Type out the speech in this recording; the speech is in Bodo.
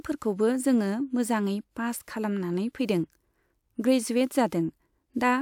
इगजामफोरखौबो जोङो मोजाङै पास खालामनानै फैदों, ग्रेजुयेद जादों, दा